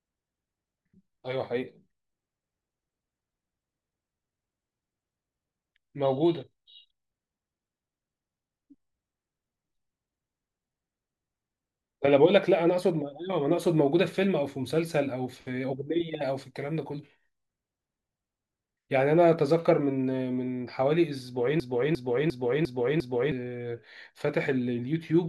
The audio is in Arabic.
ايوه حقيقي موجوده انا بقول لك لا انا اقصد ايوه انا اقصد موجوده في فيلم او في مسلسل او في اغنيه او في الكلام ده كله يعني انا اتذكر من من حوالي اسبوعين آه، فاتح ال- اليوتيوب